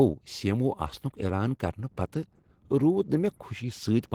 نوٚو C M اوٗ آسنک اعلان کرنہٕ پتہٕ روٗد نہٕ مےٚ خوشی سۭتۍ